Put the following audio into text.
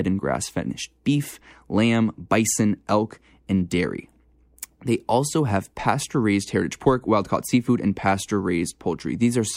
and grass finished beef, lamb, bison, elk, and dairy. They also have pasture raised heritage pork, wild caught seafood, and pasture raised poultry. These are